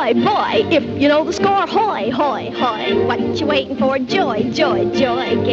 boy, boy, if you know the score, hoy, hoy, hoy. What you waiting for? Joy, joy, joy.